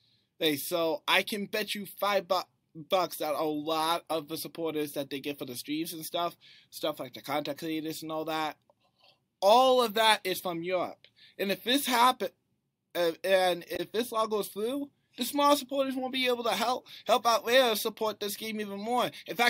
Hey, so I can bet you five bucks bucks that a lot of the supporters that they get for the streams and stuff, stuff like the contact creators and all that, all of that is from Europe. And if this happen, uh, and if this law goes through, the small supporters won't be able to help help out Rare support this game even more. In fact,